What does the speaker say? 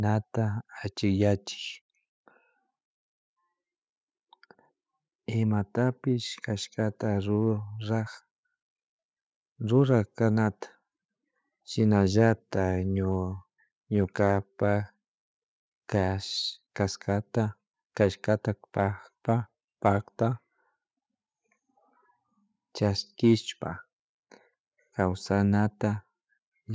achik yachik ima tapich kashkata rurakanata shina llatak ñu ñukapak kash kashkata pakpa pakta chashkispa kawsanata